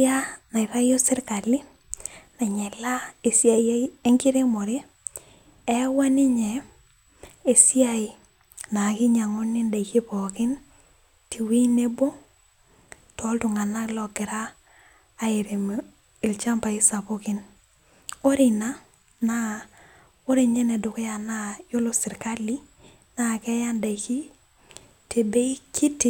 naitayio sirkali tenchoto esiai enkiremore ,eyaua ninye esiai naa keinyanguni ndaiki pookin teweji nebo tooltunganak ogira airem iwejitin sapukin. ore ina naa ore sirkali naa keya ndaiki the bei kiti